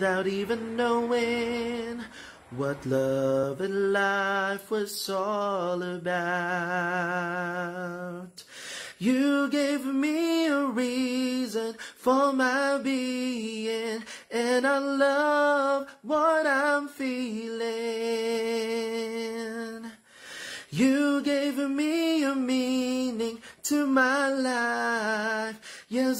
without even knowing what love and life was all about. You gave me a reason for my being, and I love what I'm feeling. You gave me a meaning to my life. Years